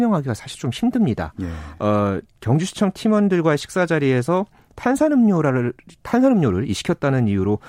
설명하기가 사실 좀 힘듭니다. 예. 어 경주시청 팀원들과의 식사 자리에서 탄산음료를 탄산음료를 시켰다는 이유로